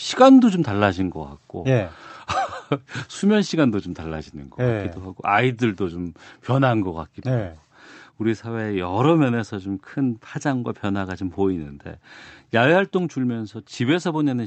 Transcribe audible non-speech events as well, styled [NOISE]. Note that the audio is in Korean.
시간도 좀 달라진 것 같고. 네. [LAUGHS] 수면 시간도 좀 달라지는 것 예. 같기도 하고 아이들도 좀 변한 것 같기도 네. 하고 우리 사회의 여러 면에서 좀 큰 파장과 변화가 좀 보이는데 야외 활동 줄면서 집에서 보내는